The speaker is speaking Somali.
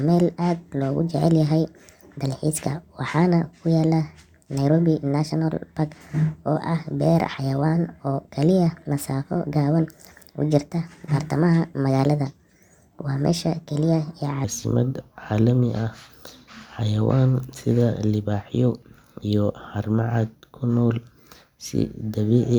meel aad loogu jecel yahay dalxiiska, waxaana ku yaalla Nairobi National Park oo ah beer xayawaan oo kaliya masaafo gaaban u jirta bartamaha magaalada – waa meesha keliya ee caasimad caalami ah leh xayawaan sida libaaxyo iyo haramcad ku nool si dabiici